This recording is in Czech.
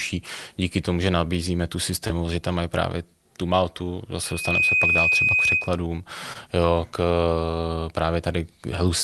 díky tomu, že nabízíme tu systému, že tam mají právě tu Maltu, zase dostaneme se pak dál třeba k překladům, jo, k právě tady